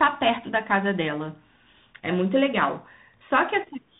tá perto da casa dela. É muito legal. Só que essa